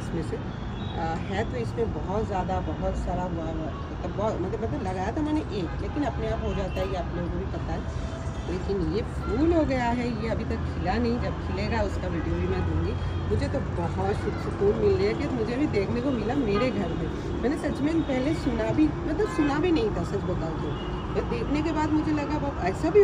इसमें से आ, है तो इसमें बहुत ज़्यादा बहुत सारा हुआ मतलब बहुत मतलब मतलब लगाया था मैंने एक लेकिन अपने आप हो जाता है ये आप लोगों को भी पता है लेकिन ये फूल हो गया है ये अभी तक खिला नहीं जब खिलेगा उसका वीडियो भी मैं दूँगी मुझे तो बहुत सुकून मिल रहा है कि मुझे भी देखने को मिला मेरे घर में मैंने सच में पहले सुना भी मतलब सुना भी नहीं था सच बताओ तो बट देखने के बाद मुझे लगा बाप ऐसा भी